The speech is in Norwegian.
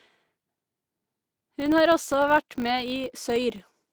Hun har også vært med i Søyr.